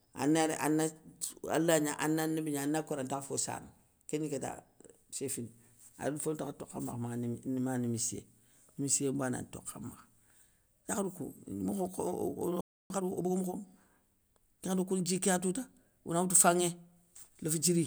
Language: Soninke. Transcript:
anari ana allah gna ana anabi gna ana kori antakha fo sarana, kégni kéta sé fini adou fontakha tokhamakha ma nimi ma nimissiyé, nimissiyé mbana ntokha makha. Yakharou kou imakh orokharou bogo mokhonŋa, kén nŋwakhati okouni dji kéya tou ta, ona woutou fanŋé léfdjiri,